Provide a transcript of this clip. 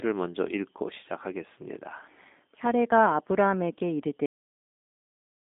먼저 읽고 시작하겠습니다. 사례가 아브라함에게 이르되